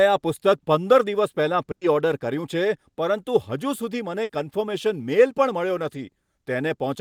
આ પુસ્તક પંદર દિવસ પહેલાં પ્રી ઓર્ડર કર્યું છે પરંતુ હજુ સુધી મને કન્ફર્મેશન મેઇલ પણ મળ્યો નથી. તેને